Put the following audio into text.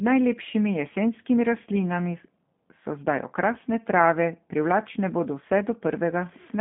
najlepšimi jesenskimi rastlinami so zdaj okrasne trave, privlačne bodo vse do prvega